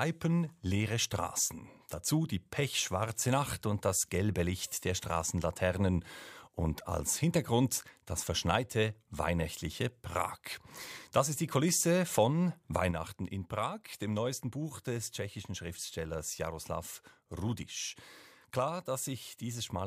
Kneipen, leere Straßen. Dazu die pechschwarze Nacht und das gelbe Licht der Straßenlaternen. Und als Hintergrund das verschneite weihnachtliche Prag. Das ist die Kulisse von Weihnachten in Prag, dem neuesten Buch des tschechischen Schriftstellers Jaroslav Rudisch. Klar, dass sich dieses schmale